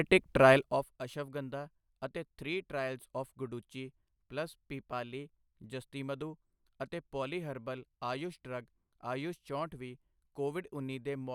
trial of ashwagandha ਅਤੇ three trials of guduchi plus pippali l yashtimadhu l ਅਤੇ polyherbal AYUSH drug AYUSH ਚੋਂਹਠ ਵੀ ਕੋਵਿਡ ਉੱਨੀ ਦੇ